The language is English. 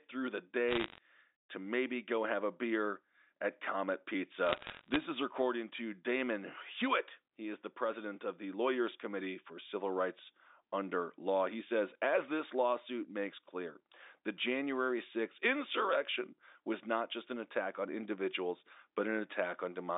through the day to maybe go have a beer at Comet Pizza. This is according to Damon Hewitt. He is the president of the Lawyers Committee for Civil Rights under Law. He says, as this lawsuit makes clear, the January 6th insurrection was not just an attack on individuals, but an attack on